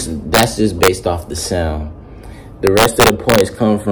that's just based off the sound. The rest of the points come from